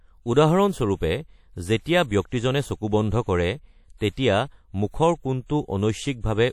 উদাহৰণ স্বৰূপে, যেতিয়া ব্যক্তিজনে চকু বন্ধ কৰে, তেতিয়া মুখৰ কোণটো অনৈচ্ছিকভাৱে